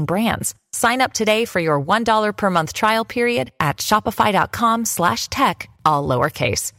brands. Sign up today for your $1 per month trial period at shopify.com slash tech, all lowercase.